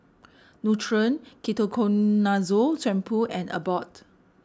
Nutren Ketoconazole Shampoo and Abbott